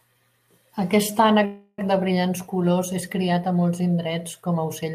Aquest ànec de brillants colors és criat a molts indrets com a ocell